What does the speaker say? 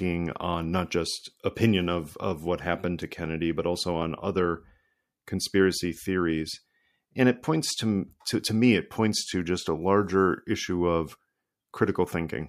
on not just opinion of of what happened to Kennedy, but also on other conspiracy theories. And it points to to, to me, it points to just a larger issue of critical thinking.